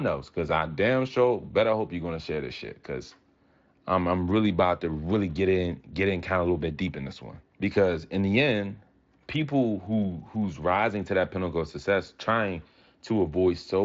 else. Cause I damn sure better hope you're gonna share this shit. Cause I'm I'm really about to really get in, get in kind of a little bit deep in this one. Because in the end, people who who's rising to that pinnacle of success trying to avoid so